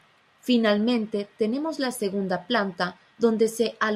Finalmente tenemos la segunda planta donde se